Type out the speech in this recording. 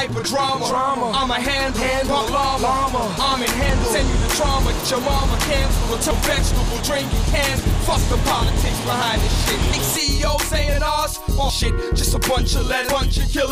of drama. drama. I'm a handle, handle. the llama. llama. I'm in hand, handle. Send you the trauma, get your mama canceled. Return a vegetable, drink and cancel. Fuck the politics behind this shit. Fake CEO saying ours, all shit. Just a bunch of letters, bunch of killers.